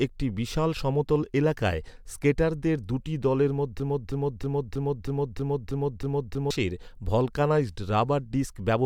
একটি বিশাল সমতল এলাকায়, স্কেটারদের দুটি দলের মধ্যে ব্যাসের ভলকানাইজড রাবার ডিস্ক ব্যবহার